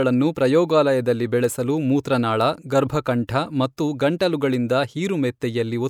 ಪ್ರಯೋಗಾಲಯದಲ್ಲಿ ಬೆಳೆಸಲು ಮೂತ್ರನಾಳ, ಗರ್ಭಕಂಠ ಮತ್ತು ಗಂಟಲುಗಳಿಂದ ಹೀರುಮೆತ್ತೆಯಲ್ಲಿ